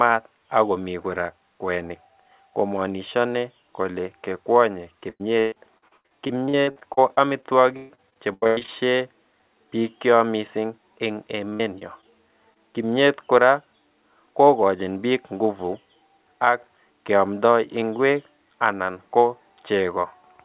maat akomi kora kwenik, ko manishani kole kikwanye kimnyet, kimnyet ko amitwokik chepoishe biikyo mising eng emenyo. Kimnyet kora kokochin biik nguvu ako keamdai ingwek anan ko chego.